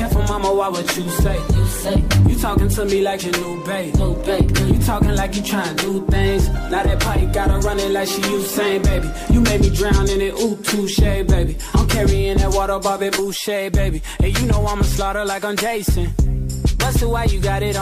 Careful, mama, why what you say? You say you talking to me like your new babe. New babe talking like you trying to do things. Now that party got her running like she Usain, baby. You made me drown in it, ooh, touche, baby. I'm carrying that water, Bobby Boucher, baby. And you know I'ma slaughter like I'm Jason. Busted, why you got it